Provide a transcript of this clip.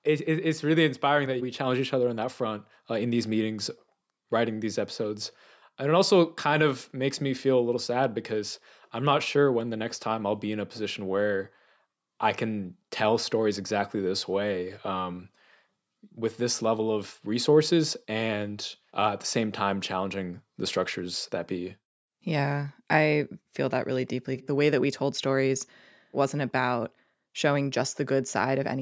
it, it, it's really inspiring that we challenge each other on that front uh, in these meetings, writing these episodes. And it also kind of makes me feel a little sad because I'm not sure when the next time I'll be in a position where I can tell stories exactly this way um, with this level of resources and uh, at the same time challenging the structures that be. Yeah. I feel that really deeply. The way that we told stories wasn't about showing just the good side of any